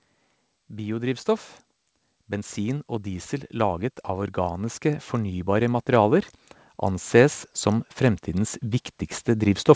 Biodrivstoff - bensin og diesel laget av organiske, fornybare materialer ansees som fremtidens viktigste drivstoff.